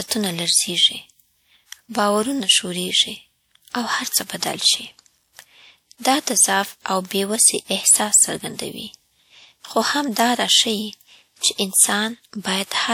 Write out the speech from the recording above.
سمبول دی، هغه وختونه چې احساسات، حال او حالت ګډوډ وي. خو طوفان همداراز د پاکېدو، بدلون او نوي پیل نښه ده، ځکه وروسته تر هر